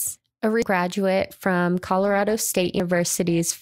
a recent graduate from Colorado State University's